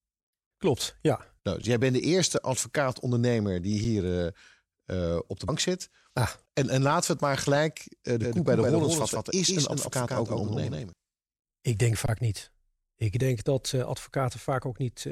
Klopt, ja. Nou, dus jij bent de eerste advocaat-ondernemer die hier eh, op de bank zit. Ah. En, en laten we het maar gelijk de koe bij de horens vatten. Is een advocaat ook een ondernemer? Ik denk vaak niet. Ik denk dat advocaten vaak ook niet,